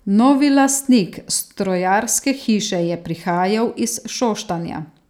Novi lastnik strojarske hiše je prihajal iz Šoštanja.